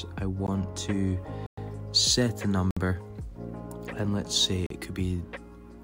I want to set a number, and let's say it could be